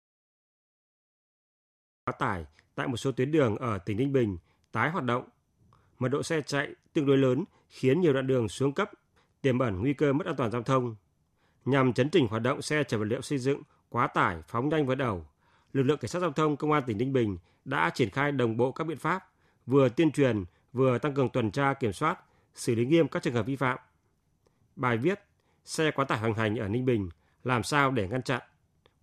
COVID-19 tải tại một số tuyến đường ở tỉnh Ninh Bình tái hoạt động. Mật độ xe chạy tương đối lớn khiến nhiều đoạn đường xuống cấp, tiềm ẩn nguy cơ mất an toàn giao thông. Nhằm chấn chỉnh hoạt động xe chở vật liệu xây dựng quá tải phóng nhanh vượt ẩu, lực lượng cảnh sát giao thông công an tỉnh Ninh Bình đã triển khai đồng bộ các biện pháp, vừa tuyên truyền vừa tăng cường tuần tra kiểm soát, xử lý nghiêm các trường hợp vi phạm. Bài viết Xe quá tải hoành hành ở Ninh Bình làm sao để ngăn chặn?